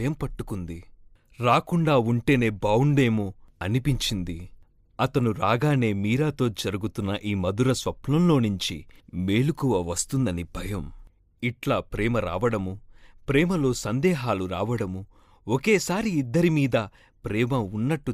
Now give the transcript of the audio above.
భయం పట్టుకుంది రాకుండా ఉంటేనే బావుండేమో అనిపించింది అతను రాగానే మీరాతో జరుగుతున్న ఈ మధుర స్వప్నంలోనించి మేలుకువ వస్తుందని భయం ఇట్లా ప్రేమ రావడము ప్రేమలో సందేహాలు రావడము ఒకేసారి ఇద్దరిమీద ప్రేమ ఉన్నట్టు